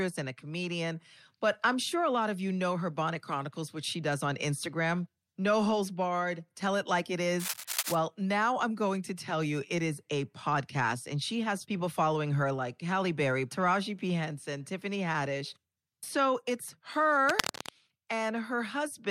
and a comedian, but I'm sure a lot of you know her Bonnet Chronicles, which she does on Instagram. No holes barred, tell it like it is. Well, now I'm going to tell you it is a podcast, and she has people following her like Halle Berry, Taraji P. Henson, Tiffany Haddish. So it's her and her husband,